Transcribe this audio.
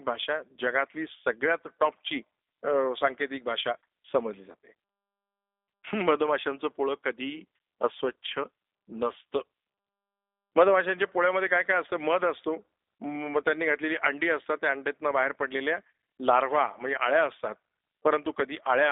भाषा जगातली सगळ्यात टॉपची सांकेतिक भाषा समजली जाते मधमाशांचं पोळं कधी अस्वच्छ नसतं मधमाशांच्या पोळ्यामध्ये काय काय असतं मध असतो त्यांनी घातलेली अंडी असतात त्या अंड्यातनं बाहेर पडलेल्या लार्व्हा म्हणजे आळ्या असतात परंतु कधी आळ्या